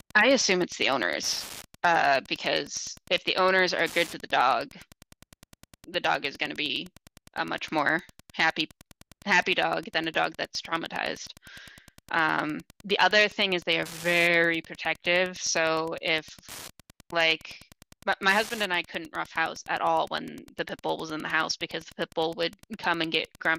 I assume it's the owners, uh, because if the owners are good to the dog, the dog is going to be a much more happy, happy dog than a dog that's traumatized. Um, the other thing is they are very protective. So if like my, my husband and I couldn't rough house at all when the pit bull was in the house because the pit bull would come and get grumpy